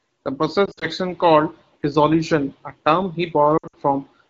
This process Jackson called 'dissolution', a term he borrowed from